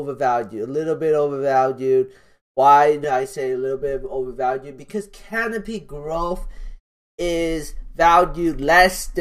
overvalued. A little bit overvalued. Why do I say a little bit overvalued? Because Canopy Growth is valued less